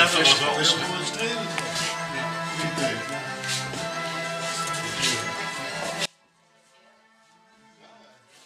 dat was wel